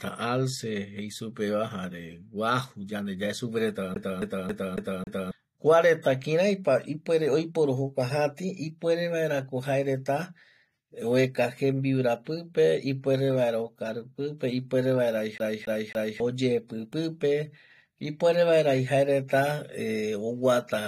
Alce jeisupe va jare guaju yande yae supe retava kua reta kirai pa ipuere oiporu jokua jati ipuerevaera jaereta ueka jmbiura pipe ipuerevaera okaru pipe ipuerevaera oyepi pipe ipuerevaera jaereta oguata